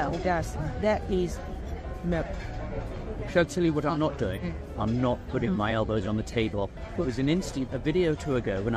it does. That is milk. Shall I tell you what I'm not doing? Hmm. I'm not putting hmm. my elbows on the table. It was an instant, a video or two ago when